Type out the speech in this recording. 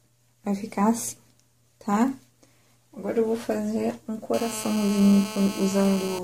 Vai ficar assim, tá? Agora eu vou fazer um coraçãozinho com, usando